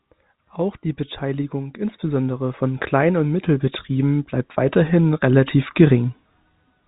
Auch die Beteiligung insbesondere von Klein- und Mittelbetrieben bleibt weiterhin relativ gering.